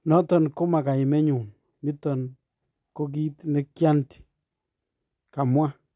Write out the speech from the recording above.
Noton koma kaimeenyun , niton ko kiit nekia ntii ", kamwaa